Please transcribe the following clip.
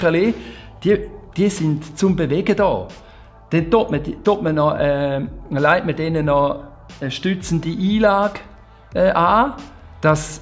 Die die sind zum Bewegen da. Dann tut man, tut man noch, äh, leitet man denen noch eine stützende Einlage äh, an, dass,